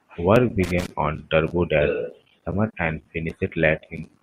Work began on "Turbo" that summer and finished late in